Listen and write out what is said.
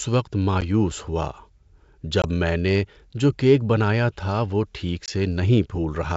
وقت مایوس ہوا جب میں نے جو کیک بنایا تھا وہ ٹھیک سے نہیں پھول رہا